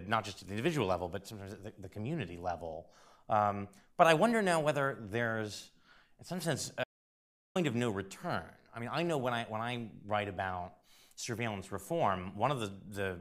not just at the individual level, but sometimes at the, the community level. Um, but I wonder now whether there's in some sense, a, point of no return. I mean, I know when I, when I write about surveillance reform, one of the,